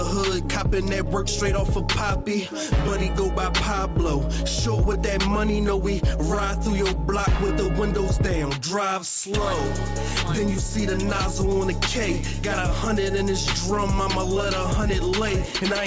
hood, copping that work straight off of Poppy. Buddy go by Pablo. Short with that money, no, we ride through your block with the windows down. Drive slow. Then you see the nozzle on the K. Got a hundred in this drum, I'ma let a hundred lay. And I